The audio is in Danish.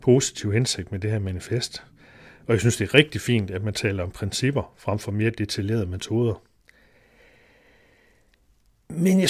positiv hensigt med det her manifest. Og jeg synes, det er rigtig fint, at man taler om principper frem for mere detaljerede metoder. Men jeg